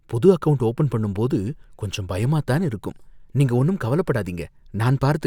புது account open பண்ணும்போது கொஞ்சம் பயமாதான் இருக்கும், நீங்க ஒன்னும் கவலைப்படாதீங்க, நான்